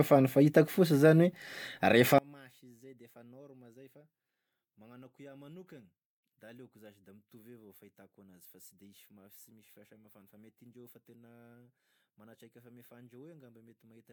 fa hitako fosiny zany oe refa masy izy zay defa norma zay fa magnano akô iao manokagny da aleoko zasy da mitovy avao fahitako anazy fa sy de hisy mas- sisy fahasamihafa fa mety indreo efa tena mana traikaifa ame fandrahoa angamba mety mahita